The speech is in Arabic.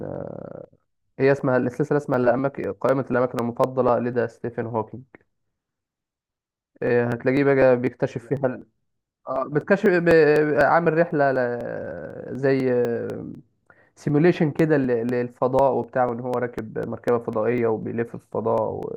آه، هي اسمها السلسلة اسمها الأماكن قائمة الأماكن المفضلة لدى ستيفن هوكينج آه، هتلاقيه بقى بيكتشف فيها اه بتكشف ب- ب- عامل رحله ل... زي سيموليشن كده ل- للفضاء وبتاع وان هو راكب مركبه فضائيه وبيلف في الفضاء و...